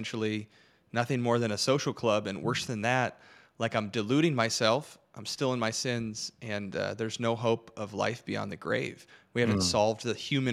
essentially nothing more than a social club. And worse than that, like I'm deluding myself. I'm still in my sins, and uh, there's no hope of life beyond the grave. We haven't mm. solved the human